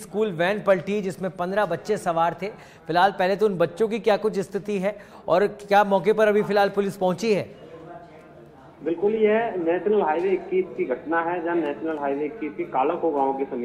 school van पलटी जिसमें पंद्रह बच्चे सवार थे फिलहाल पहले तो उन बच्चों की क्या कुछ स्थिति है और क्या मौके पर अभी फिलहाल पुलिस पहुंची है बिल्कुल यह नेशनल हाईवे इक्कीस की घटना है जहाँ नेशनल हाईवे इक्कीस की कालको गाँव के समीप